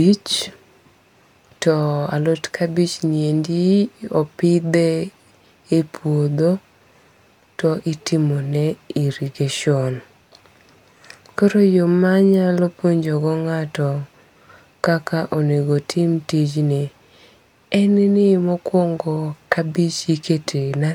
kabich. To alot kabich ni endo opidhe e puodho. To itimone irrigation. Koro yo manyalo puonjo go ng'ato kaka onego otim tijni en ni mokwongo kabich iketo e